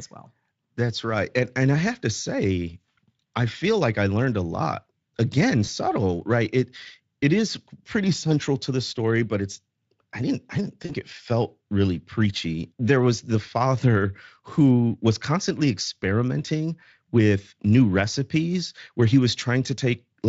as well. That's right, and and I have to say, I feel like I learned a lot. Again, subtle, right? It it is pretty central to the story, but it's I didn't I didn't think it felt really preachy. There was the father who was constantly experimenting with new recipes where he was trying to take